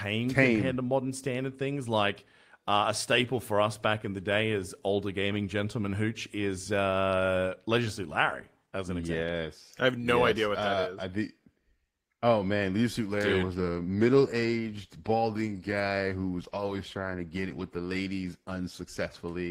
tame, tame. compared to modern standard things. Like uh, a staple for us back in the day as older gaming gentlemen hooch is uh, Leisure Suit Larry, as an example. Yes. I have no yes. idea what that uh, is. The- Oh man, Leisure Suit Larry Dude. was a middle-aged balding guy who was always trying to get it with the ladies unsuccessfully,